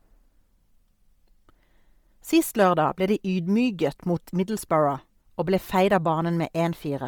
Sist lørdag ble de ydmyket mot Middlesbrough, og ble feid av banen med 1-4.